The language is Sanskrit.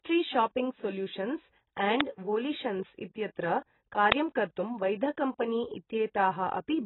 मिस्ट्रि शापिङ्ग् सोल्युशन्स् ऐण्ड् वोलिशन्स् इत्यत्र कार्यं कर्तुं वैधकम्पनी इत्येताः अपि